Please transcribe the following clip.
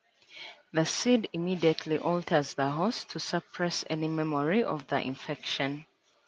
The "seed" immediately alters the host to suppress any memory of the infection.